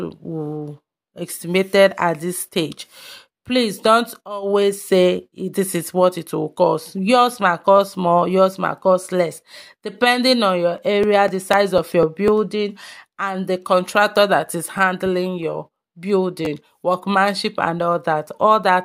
we, we estimated at this stage please don't always say this is what it will cost yours might cost more yours might cost less depending on your area the size of your building and the contractor that is handling your building, workmanship, and all that. All that